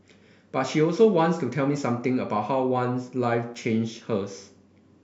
but she also wants to tell me something about how one life changed hers